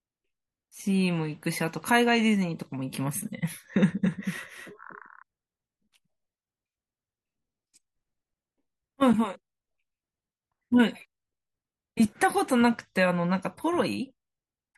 シーも行くし、あと海外ディズニーとかも行きますね。はいはい。はい。行ったことなくて、あの、なんかトロイ